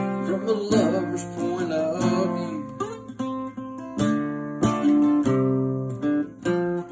from a lover's point of